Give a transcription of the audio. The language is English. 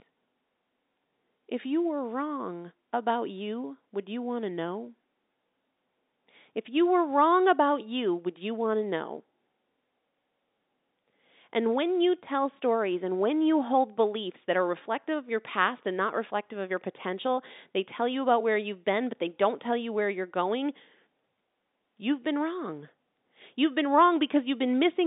if you were wrong about you, would you want to know? If you were wrong about you, would you want to know? And when you tell stories and when you hold beliefs that are reflective of your past and not reflective of your potential, they tell you about where you've been, but they don't tell you where you're going, you've been wrong. You've been wrong because you've been missing